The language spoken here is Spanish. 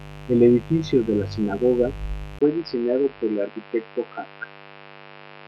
El edificio de la sinagoga, fue diseñado por el arquitecto Jac.